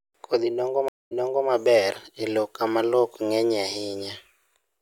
Kodhi dongo maber e lowo kama lowo ok ng'enyie ahinya